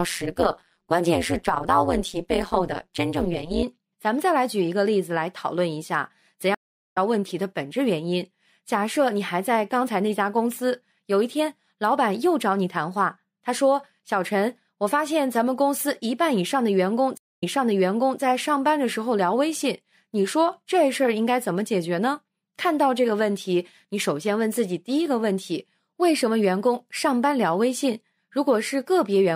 十个。关键是找到问题背后的真正原因。咱们再来举一个例子来讨论一下怎样到问题的本质原因。假设你还在刚才那家公司，有一天。老板又找你谈话，他说：“小陈，我发现咱们公司一半以上的员工在上班的时候聊微信，你说这事儿应该怎么解决呢？”看到这个问题，你首先问自己第一个问题：为什么员工上班聊微信？如果是个别员